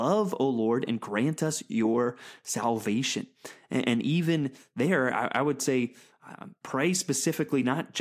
love, O Lord, and grant us your salvation. And, and even there, I, I would say, uh, pray specifically not